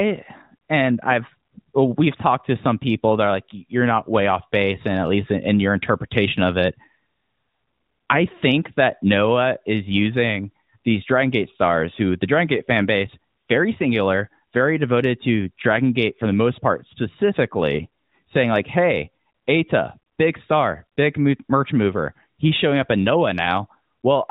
and I've well, we've talked to some people that are like, you're not way off base, and at least in, in your interpretation of it. I think that Noah is using these Dragon Gate stars, who the Dragon Gate fan base, very singular, very devoted to Dragon Gate for the most part, specifically saying, like, hey, Eita, big star, big mo- merch mover. He's showing up in Noah now. Well,